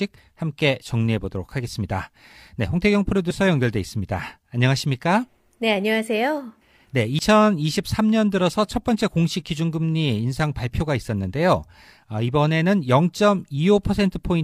함께 정리해 보도록 하겠습니다. 네, 홍태경 프로듀서 연결돼 있습니다. 안녕하십니까? 네, 안녕하세요. 네, 2023년 들어서 첫 번째 공식 기준금리 인상 발표가 있었는데요. 아, 이번에는 0.25%포인트